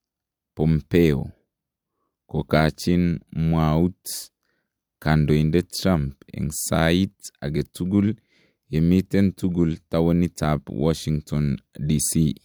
Bompeo kokachin mwawuut kandoindet Trump en sayiit agetukul yamiten tukul towunitab Washington DC.